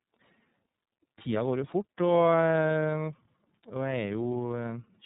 Tida går jo fort og og jeg er jo